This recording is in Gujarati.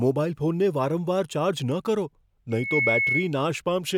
મોબાઈલ ફોનને વારંવાર ચાર્જ ન કરો, નહીં તો બેટરી નાશ પામશે.